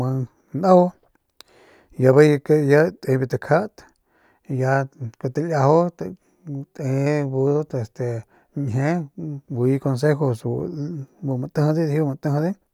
najau y bijiy ya te biu takjat ya kuajau taliajau te budat este ñjie buye consejos bu matijide